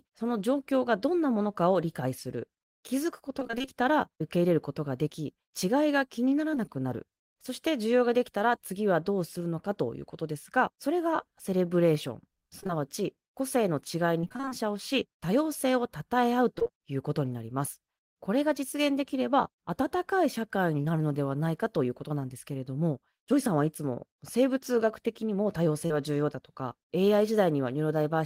その状況がどんなものかを理解する。気づくことができたら受け入れることができ、違いが気にならなくなる。そして需要ができたら次はどうするのかということですが、それがセレブレーション、すなわち個性の違いに感謝をし、多様性を称え合うということになります。これが実現できれば、温かい社会になるのではないかということなんですけれども、ジョイさんはいつも生物学的にも多様性は重要だとか、AI 時代にはニューロダイバー